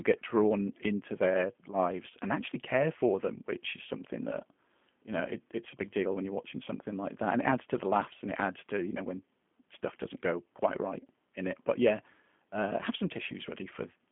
get drawn into their lives and actually care for them, which is something that, you know, it, it's a big deal when you're watching something like that. And it adds to the laughs and it adds to, you know, when stuff doesn't go quite right in it. But yeah, uh, have some tissues ready for